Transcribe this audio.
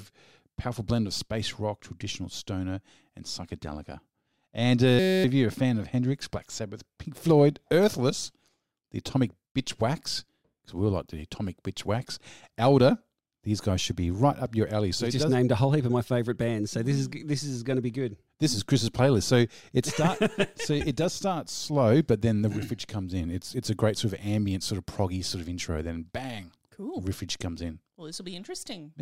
powerful blend of space rock, traditional stoner, and psychedelica. And uh, if you're a fan of Hendrix, Black Sabbath, Pink Floyd, Earthless, the Atomic Bitch Wax, because we all like the Atomic Bitch Wax, Elder these guys should be right up your alley. So you just named a whole heap of my favorite bands. So this is this is going to be good. This is Chris's playlist. So it start so it does start slow, but then the riffage comes in. It's it's a great sort of ambient, sort of proggy sort of intro. Then bang, cool riffage comes in. Well, this will be interesting.